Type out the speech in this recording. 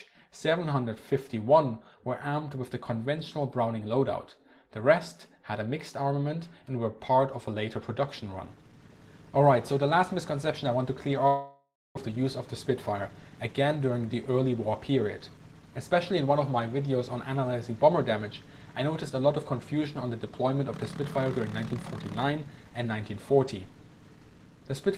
751 were armed with the conventional Browning loadout. The rest had a mixed armament and were part of a later production run. Alright, so the last misconception I want to clear up the use of the Spitfire, again during the early war period. Especially in one of my videos on analyzing bomber damage, I noticed a lot of confusion on the deployment of the Spitfire during 1949 and 1940. The Spitfire